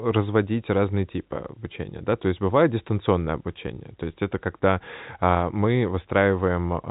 разводить разные типы обучения, да, то есть бывает дистанционное обучение, то есть это когда а, мы выстраиваем